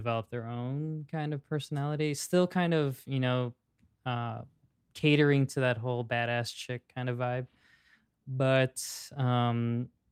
developed their own kind of personality. Still, kind of you know, uh, catering to that whole badass chick kind of vibe, but um,